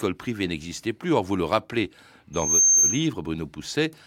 privée n'existait plus. Or, vous le rappelez dans votre livre, Bruno Pousset,